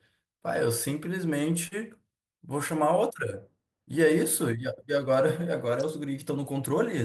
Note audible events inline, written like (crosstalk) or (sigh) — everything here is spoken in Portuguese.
Pá, eu simplesmente vou chamar outra. E é isso, e, a- e agora, (laughs) e agora é os guri que estão no controle,